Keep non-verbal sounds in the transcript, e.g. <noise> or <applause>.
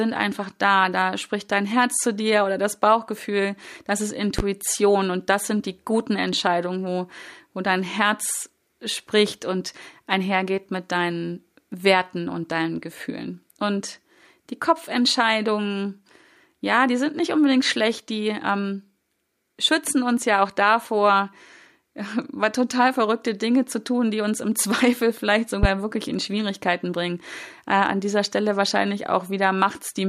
sind einfach da. Da spricht dein Herz zu dir oder das Bauchgefühl. Das ist Intuition und das sind die guten Entscheidungen, wo, wo dein Herz spricht und einhergeht mit deinen Werten und deinen Gefühlen. Und die Kopfentscheidungen, ja, die sind nicht unbedingt schlecht. Die ähm, schützen uns ja auch davor, ja, <laughs> total verrückte Dinge zu tun, die uns im <laughs> Zweifel vielleicht sogar wirklich in Schwierigkeiten bringen. Äh, an dieser Stelle wahrscheinlich auch wieder macht's die